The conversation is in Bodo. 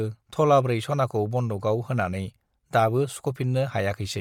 थलाब्रै सनाखौ बन्दक आव होनानै दाबो सुखफिन्नो हायाखैसै